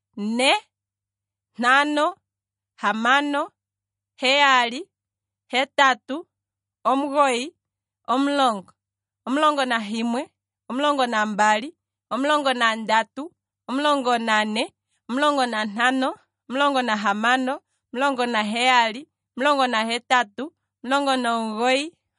ne, ntano, hamano, heyali, hetatu, omugoyi, omulongo, omulongo nahimwe, omulongo nambali, omulongo nandatu, omulongo niine, omulongo nantano, omulongo nahamano. omulongo naheyali. omulongo nahetatu. omulongo nomugoyi,